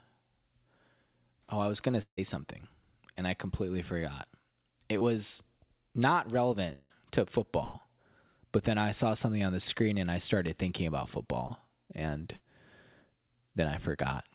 oh, I was going to something, and I completely forgot. It was not relevant to football, but then I saw something on the screen and I started thinking about football and then I forgot.